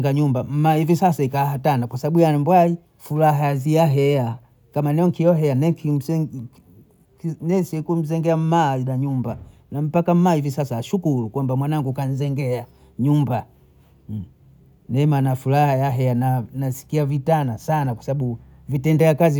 nyumba mahivi sasa ikawa hatana kwa sabu ya nyumbahi furaha hizia heya kama ni nkio heya ni kimsu mi siku mzengea mama ida nyumba, na mpaka hivi sasa ashukuru kwamba mwanangu kanzengea nyumba, mi mwana furaha ya heya nasikia vitana sana kwa sabu vitendea kazi